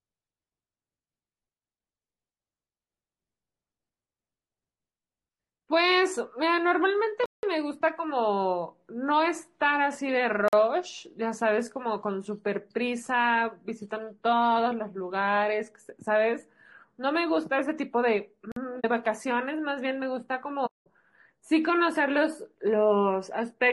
Pues, mira, normalmente me gusta como no estar así de rush, ya sabes, como con super prisa, visitando todos los lugares, que se- ¿sabes? No me gusta ese tipo de, mm, de vacaciones, más bien me gusta como sí conocer los, los aspectos